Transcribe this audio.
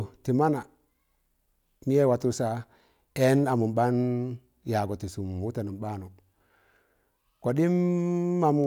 tị mana, mịyẹ watọ saa, ẹẹn amụm ɓaan yaagọ tị sụm wụtẹnụm ɓaanụ. Koɗịm mamụ